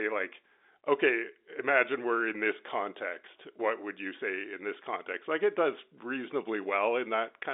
like okay imagine we're in this context what would you say in this context like it does reasonably well in that kind